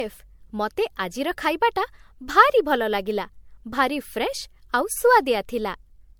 Chef, ମତେ ଆଜିର ଖାଇବାଟା ଭାରି ଭଲଲାଗିଲା । ଭାରି ଫ୍ରେଶ୍ ଆଉ ସୁଆଦିଆ ଥିଲା ।